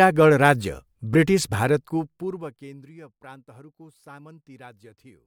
खैरागढ राज्य ब्रिटिस भारतको पूर्व केन्द्रीय प्रान्तहरूको सामन्ती राज्य थियो।